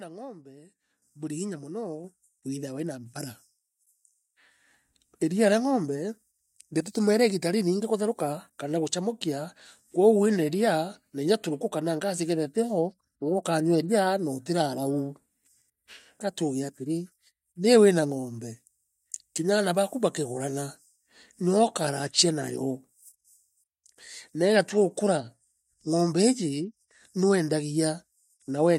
ngombe. buri inya mono kwithira wina mpara. Iria ria ngombe rititumaira igiita riringi kutheruka kana guchamukia kou wiina iria na inya turuku kana gas ikethia iteo. uuwe ukanyua iria na utirara uu. Ka tuuge atiri, rii wina ngombe, kinya aana baku bakigurana nio ukarachia nayo. Na igatua ukura, ngombe iiji nwendagia. na wendia